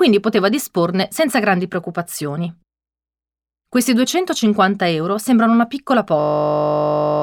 quindi poteva disporne senza grandi preoccupazioni. Questi 250 euro sembrano una piccola posta